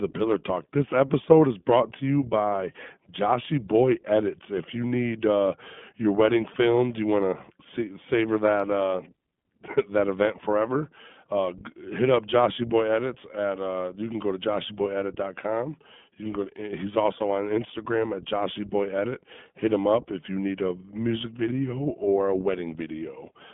the Pillar Talk. This episode is brought to you by Joshy Boy Edits. If you need uh, your wedding filmed, you want to savor that uh, that event forever, uh, hit up Joshy Boy Edits at uh, you can go to joshyboyedit.com. You can go. To, eh, he's also on Instagram at Joshy Boy Edit. Hit him up if you need a music video or a wedding video.